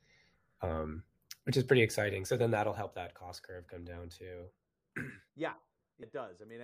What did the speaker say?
um, which is pretty exciting. So then that'll help that cost curve come down too. yeah, it does. I mean,